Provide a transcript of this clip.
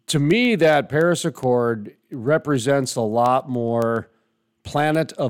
to me, that Paris Accord represents a lot more planet of